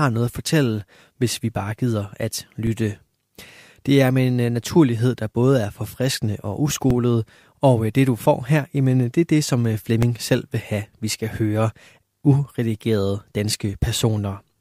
noget at fortælle, hvis vi bare gider at lytte. Det er med en naturlighed, der både er forfriskende og uskolet, og øh, det du får her, jamen, øh, det er det, som øh, Flemming selv vil have, vi skal høre uredigerede danske personer.